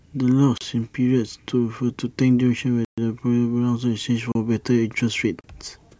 the locks in periods refers to duration where A borrower is bound to A bank in exchange for better interest rates